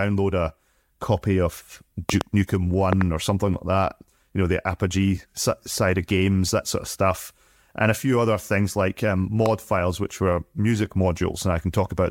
download a copy of Duke Nukem One or something like that. You know, the Apogee side of games, that sort of stuff and a few other things like um, mod files, which were music modules, and I can talk about